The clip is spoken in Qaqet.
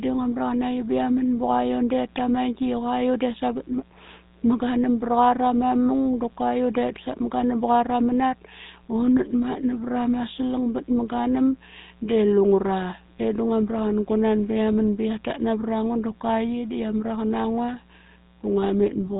biamn bqua iundet tamaingi, bqnaiun det savt mganm bquara mamung, daqua yiun det savt mgarm bquara mnat unat mtna vrama slang bat mganm de lungra. Edngna mraqan ngnnan biamn biatat navrangua da qua yie de yia mraqna ngua bngnamit bqua